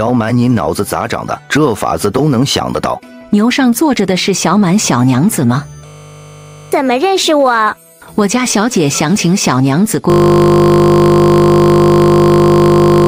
满，你脑子咋长的？这法子都能想得到。牛上坐着的是小满小娘子吗？怎么认识我？我家小姐想请小娘子过